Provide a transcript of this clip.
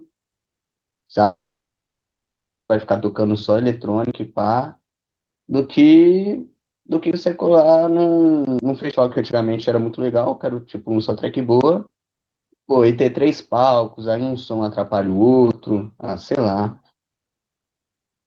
sabe? vai ficar tocando só eletrônica e pá, do que do que você colar num, num festival que antigamente era muito legal, que era tipo um só track boa, pô, e ter três palcos, aí um som atrapalha o outro, ah, sei lá.